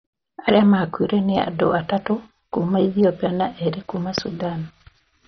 Arĩa makuire nĩ andũ atatũ kuma Ethiopia na erĩ kuma Sudan.